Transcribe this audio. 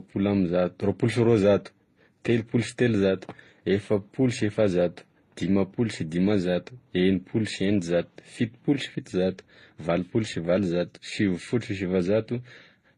ropolamzato- roapolo sy roazato, telopolo sy telozato, efapolo sy efazato, dimapolo sy dimazato, enipolo sy enizato, fitopolo sy fitozato, valopolo sy valozato, sivifolo sy sivazato,